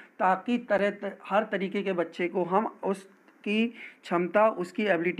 ताकि तरह हर तरीके के बच्चे को हम उस की क्षमता उसकी एबिलिटी